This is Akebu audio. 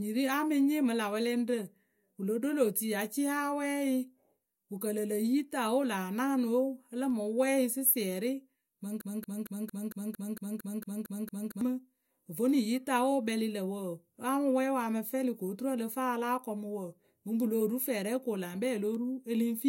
a mǝ nyɩɩ mǝ lä wɛlɛŋrǝ. Wǝ lo ɖo lö tui ya xcɩɩ a wɛ yǝ, wǝ kǝ lǝ lǝ̂ yi, ta o, wǝ laa naanɨ o a la mǝ mɛ yǝ sɩsiɛrɩ. Mǝŋ lǝǝmɨ. Vonu yi ta we wǝ kpǝlɩ lǝ̂ wǝǝ, a mǝ wɛ wǝ a cmǝ fɛlɩ ko oturu ǝ lǝ fǝ a ya láa kɔmʊ wǝǝ, mǝ pǝ loo ru fɛɛ rɛ ko lä ŋkpɛ o lo ru e lǝŋ fii